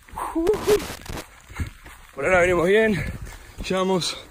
Uh. Por ahora venimos bien. Llevamos